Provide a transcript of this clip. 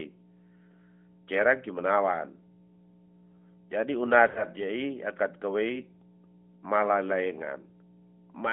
mbanua wi ayai namoali wi tunadat ma lae laenga duang kami puna kaima treima wung kawidei esa kami netou si mo wo mina wanua menang kalewer akat iris mina wanua wo matasaan na mina wanua ngkae ma ngkami uma nia iti ma